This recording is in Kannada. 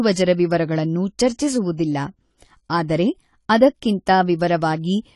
ಪೂರ್ವಜರ ವಿವರಗಳನ್ನು ಚರ್ಚಿಸುವುದಿಲ್ಲ, ಆದರೆ ಅದಕ್ಕಿಂತ ವಿವರವಾಗಿ